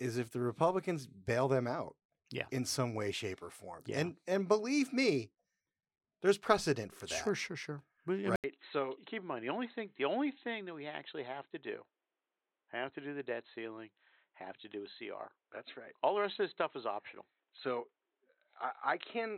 is if the Republicans bail them out. Yeah. In some way, shape, or form. Yeah. And and believe me, there's precedent for that. Sure, sure, sure. But, right. Mean, so keep in mind the only thing the only thing that we actually have to do have to do the debt ceiling, have to do a CR. That's right. All the rest of this stuff is optional. So I, I can